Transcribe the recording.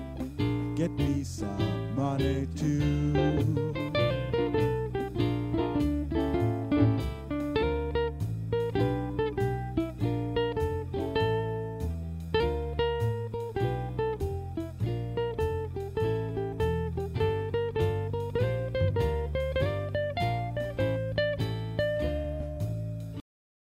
get me some money too.